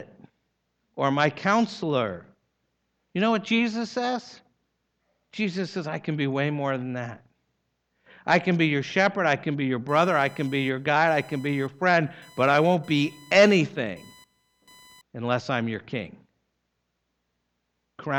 or my counselor. You know what Jesus says? Jesus says, I can be way more than that. I can be your shepherd, I can be your brother, I can be your guide, I can be your friend, but I won't be anything unless I'm your king. Crown